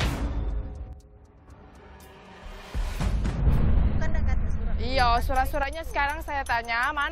Iya, surat-suratnya sekarang saya tanya,